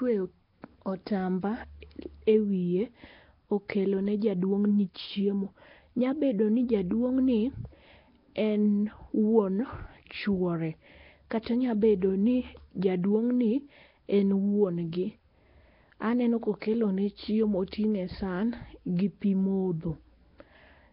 otweyo otamba e wiye okelo ne jaduong ni chiemo. Nyabedo ni jaduong' ni en wuon chuore kata nyabedo ni jaduong' ni en wuon gi ,aneno ka okelo ne chiemo oting'o e san gi pi modho.